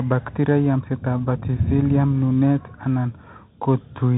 baktiria, yamsetap verticillium, nunet anan